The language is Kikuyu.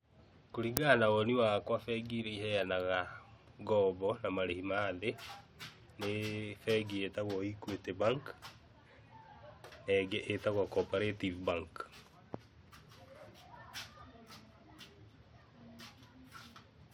Kũringana na woni wakwa bengi iria iheyanaga ngombo, na marĩhi mathĩ, nĩ bengi ĩtagwo Equity Bank, na ĩngĩ ĩtagwo Co-operative Bank.